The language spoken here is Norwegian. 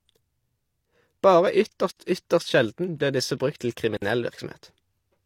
Bare ytterst, ytterst sjelden blir disse brukt til kriminell virksomhet.